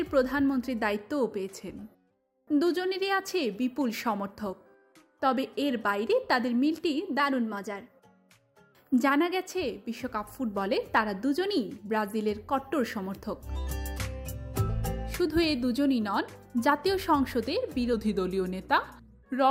প্রধানমন্ত্রীর দায়িত্বও পেয়েছেন দুজনেরই আছে বিপুল সমর্থক তবে এর বাইরে তাদের মিলটি দারুণ মজার জানা গেছে বিশ্বকাপ ফুটবলে তারা দুজনই ব্রাজিলের কট্টর সমর্থক শুধু এ দুজনই নন জাতীয় সংসদের বিরোধী দলীয় নেতা